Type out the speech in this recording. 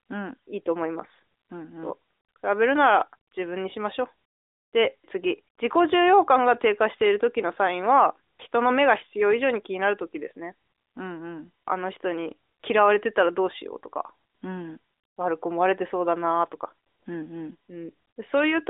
いいと思います。うんうんうん、比べるなら自分にしましょう。で次自己重要感が低下している時のサインは人の目が必要以上に気になる時ですね。うんうん、あの人に嫌われてたらどうしようとか、うん、悪く思われてそうだなとか、うんうんうん、そういう